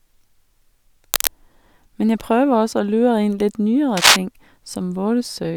Men jeg prøver også å lure inn litt nyere ting, som "Vårsøg".